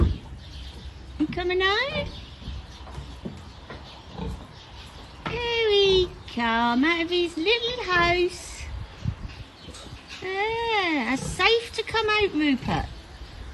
You coming out? Here he come out of his little house. Ah, it's safe to come out, Ruppert.